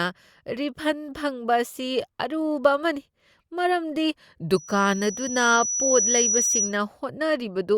refund ꯐꯪꯕ ꯑꯁꯤ ꯑꯔꯨꯕ ꯑꯃꯅꯤ ꯃꯔꯝꯗꯤ ꯗꯨꯀꯥꯟ ꯑꯗꯨꯅ ꯄꯣꯠ ꯂꯩꯕꯁꯤꯡꯅ ꯍꯣꯠꯅꯔꯤꯕꯗꯨ